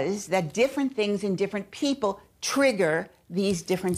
was that different things in different people trigger these different